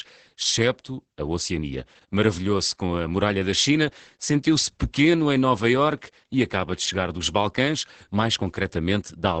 excepto a Oceania. Maravilhou-se com a muralha da China, sentiu-se pequeno em Nova Iorque e acaba de chegar dos Balcãs, mais concretamente da